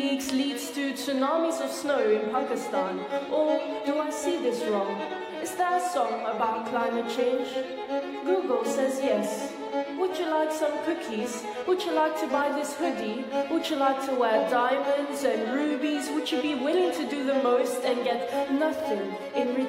leads to tsunamis of snow in Pakistan. Or oh, do I see this wrong? Is there a song about climate change? Google says yes. Would you like some cookies? Would you like to buy this hoodie? Would you like to wear diamonds and rubies? Would you be willing to do the most and get nothing in